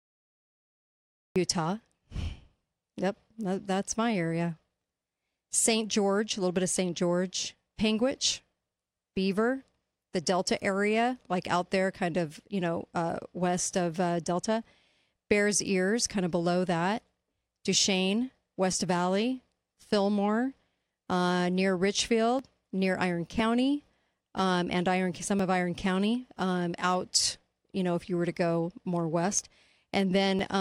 Utah. Yep, that's my area. St. George, a little bit of St. George, Panguitch, Beaver, the Delta area, like out there, kind of, you know, uh, west of uh, Delta, Bears Ears, kind of below that, Duchesne, West Valley, Fillmore, uh, near Richfield, near Iron County, um, and Iron, some of Iron County, um, out you know, if you were to go more west. And then